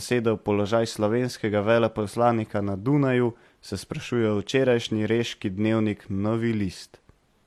zasedel položaj slovenskega veleposlanika na Dunaju, se sprašuje včerajšnji reški dnevnik Novi list.